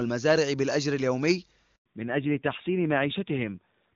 والمزارع بالأجر اليومي من أجل تحسين معيشتهم